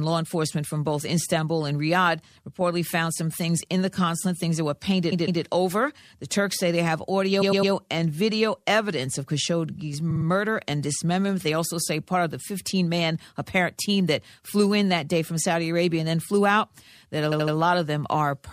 law enforcement from both Istanbul and Riyadh reportedly found some things in the consulate, things that were painted over. The Turks say they have audio and video evidence of Khashoggi's murder and dismemberment. They also say part of the 15 man apparent team that flew in that day from Saudi Arabia and then flew out that a lot of them are